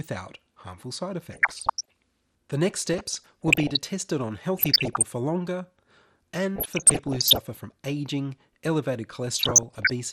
without harmful side effects. The next steps will be to test it on healthy people for longer and for people who suffer from aging, elevated cholesterol, obesity,